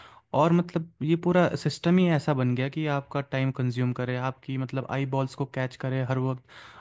और मतलब ये पूरा सिस्टम ही ऐसा बन गया कि आपका टाइम कंज्यूम करे आपकी मतलब आई बॉल्स को कैच करे हर वक्त